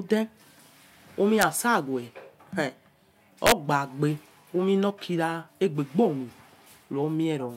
omi asawe eh ogbagbe ami norkira egbabo omi rumiero